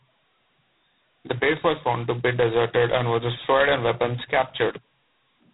The base was found to be deserted and was destroyed and weapons captured.